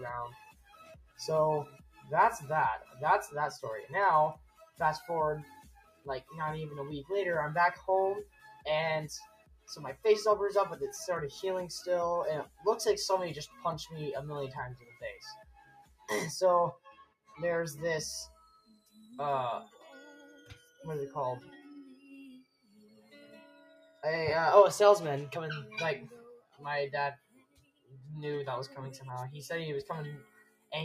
ground. So that's that. That's that story. Now, fast forward, like not even a week later, I'm back home and so my face all bruised up, but it started healing still, and it looks like somebody just punched me a million times in the face so there's this uh what is it called? A uh, oh a salesman coming like my dad knew that was coming somehow. He said he was coming and